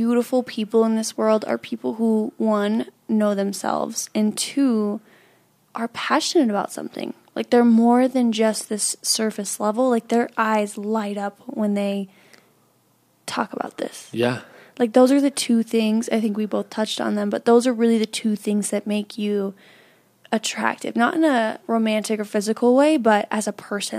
beautiful people in this world are people who one know themselves and two are passionate about something like they're more than just this surface level. Like their eyes light up when they talk about this. Yeah. Like those are the two things. I think we both touched on them, but those are really the two things that make you attractive. Not in a romantic or physical way, but as a person,